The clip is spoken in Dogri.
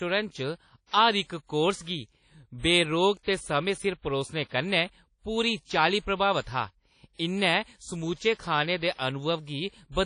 रैस्टोरैंटै च हर इक कोर्स गी बेरोक ते समें सिर परोसने कन्नै पूरी चाल्ली प्रभावत हा; इʼन्नै समूचे खाने दे अनुभव गी